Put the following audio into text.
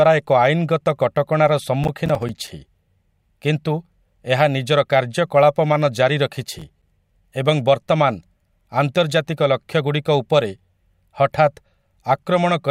ଦ୍ୱାରା ଏକ ଆଇନ୍‌ଗତ କଟକଣାର ସମ୍ମୁଖୀନ ହୋଇଛି, କିନ୍ତୁ ଏହା ନିଜର କାର୍ଯ୍ୟକଳାପମାନ ଜାରି ରଖିଛି ଏବଂ ବର୍ତ୍ତମାନ ଆନ୍ତର୍ଜାତିକ ଲକ୍ଷ୍ୟଗୁଡ଼ିକ ଉପରେ ହଠାତ୍ ଆକ୍ରମଣ